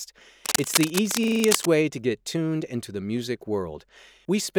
It's the easiest way to get tuned into the music world. We spend